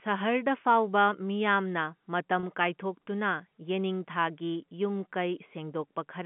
ꯁꯍꯔꯗ ꯐꯥꯎꯕ ꯃꯤꯌꯥꯝꯅ ꯃꯇꯝ ꯀꯥꯏꯊꯣꯛꯇꯨꯅ ꯌꯦꯅꯤꯡꯊꯥꯒꯤ ꯌꯨꯝ ꯀꯩ ꯁꯦꯡꯗꯣꯛꯄ ꯈꯔ